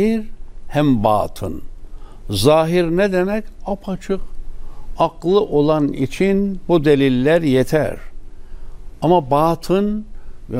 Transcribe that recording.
hem batın. Zahir ne demek? Apaçık. Aklı olan için bu deliller yeter. Ama batın